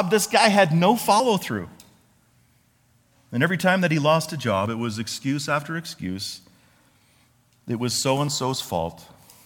this guy had no follow through. And every time that he lost a job, it was excuse after excuse. It was so and so's fault.